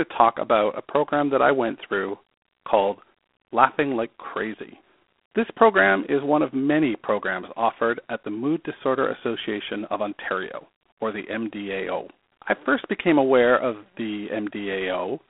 to talk about a program that I went through called Laughing Like Crazy. This program is one of many programs offered at the Mood Disorder Association of Ontario, or the MDAO. I first became aware of the MDAO